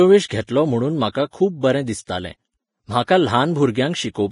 प्रवेश घेतलो म्हणून म्हाका खूब बरें दिसतालें. म्हाका ल्हान भुरग्यांक शिकोवपाकूय